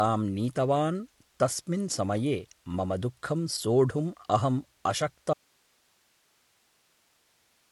तां नीतवान् तस्मिन् समये मम दुःखं सोढुम् अहम् अशक्ता